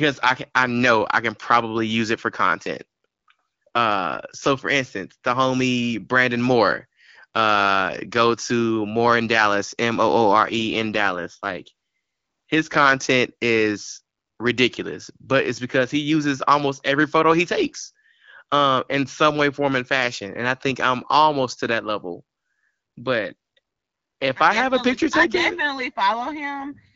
because I can, I know I can probably use it for content. Uh, so for instance, the homie Brandon Moore, uh, go to Moore in Dallas, M O O R E in Dallas. Like his content is ridiculous, but it's because he uses almost every photo he takes, um, uh, in some way, form, and fashion. And I think I'm almost to that level, but if I, I have a picture taken, I definitely follow him.